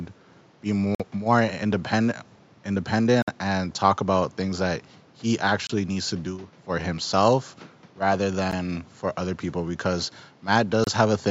be more, more independent independent and talk about things that he actually needs to do for himself rather than for other people because Matt does have a